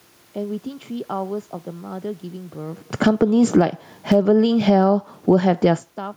and within three hours of the mother giving birth companies like Heavenly Health will have their staff